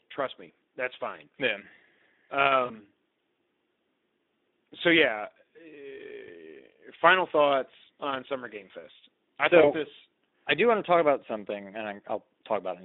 Trust me that's fine. Yeah. Um. So yeah, uh, final thoughts on Summer Game Fest. I So- this. I do want to talk about something, and I, I'll talk about it